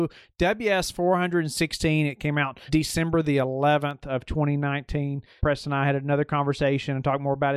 WS 416. It came out December the 11th of 2019. Press and I had another conversation and talked more about